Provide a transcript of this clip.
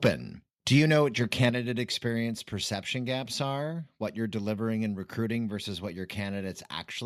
open. Do you know what your candidate experience perception gaps are? What you're delivering in recruiting versus what your candidates actually